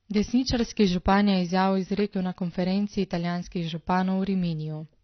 Desničarski župan je izjavo izrekel na konferenci italijanskih županov v Riminiju.